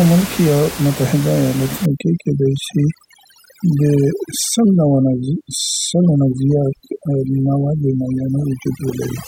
ملک یا متحده ایالاتونو کې کیدای سي د سلو نوع نه ز- سلو نه زیات نوع د مایانو وجود ولري.